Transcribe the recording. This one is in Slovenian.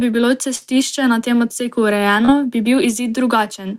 bi bilo cestišče na tem odseku urejeno, bi bil izid drugačen.